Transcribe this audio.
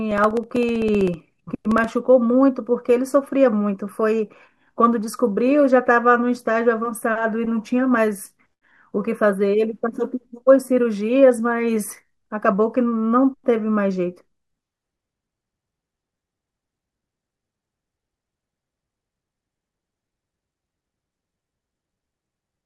algo que, que machucou muito, porque ele sofria muito. Foi quando descobriu, já estava no estágio avançado e não tinha mais o que fazer. Ele passou por duas cirurgias, mas acabou que não teve mais jeito.